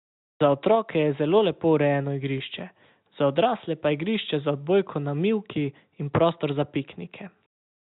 Za otroke je zelo lepo urejeno igrišče, za odrasle pa igrišče za odbojko na mivki in prostor za piknike.